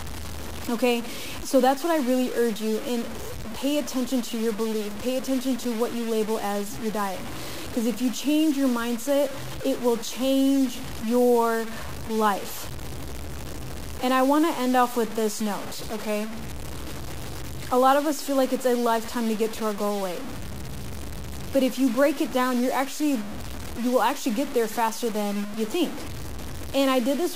okay so that's what i really urge you and pay attention to your belief, pay attention to what you label as your diet. Because if you change your mindset, it will change your life. And I want to end off with this note, okay? A lot of us feel like it's a lifetime to get to our goal weight. But if you break it down, you're actually you will actually get there faster than you think. And I did this